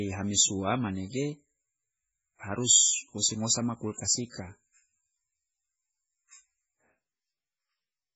hamis ua manege harus wo singosa ma kulkas ika.